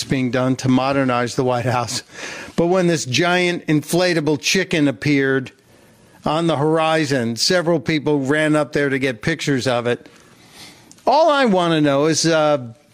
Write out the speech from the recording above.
being done to modernize the White House. But when this giant inflatable chicken appeared on the horizon, several people ran up there to get pictures of it. All I want to know is. Uh,